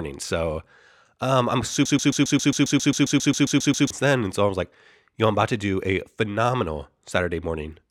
morning. So um, I'm super since then. And so I was like, you know, I'm about to do a phenomenal Saturday morning